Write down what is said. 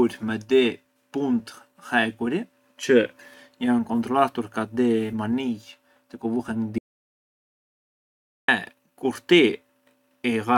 burë me dy puntë hekuri çë jane kontrolartur ka dy manij te ku vuhen dy e kur ti i